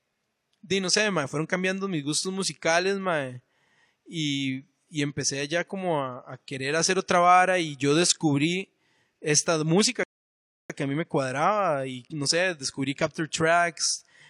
di, no sé, mae, fueron cambiando mis gustos musicales, y, y empecé ya como a, querer hacer otra vara y yo descubrí esta música que a mí me cuadraba y, no sé, descubrí Capture Tracks,